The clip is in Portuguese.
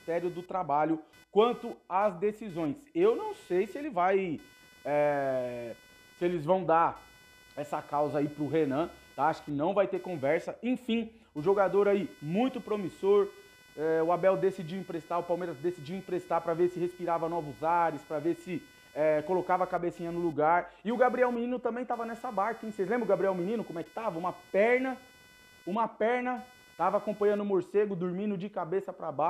do Trabalho quanto às decisões. Eu não sei se ele vai. É, se eles vão dar essa causa aí pro Renan, tá? Acho que não vai ter conversa. Enfim, o jogador aí muito promissor. É, o Abel decidiu emprestar, o Palmeiras decidiu emprestar para ver se respirava novos ares, para ver se é, colocava a cabecinha no lugar. E o Gabriel Menino também estava nessa barca, hein? Vocês lembram o Gabriel Menino como é que tava? Uma perna, uma perna Tava acompanhando o morcego, dormindo de cabeça para